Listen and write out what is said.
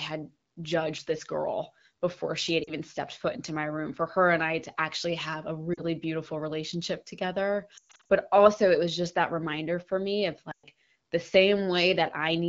had judged this girl before she had even stepped foot into my room for her and I to actually have a really beautiful relationship together. But also, it was just that reminder for me of like the same way that I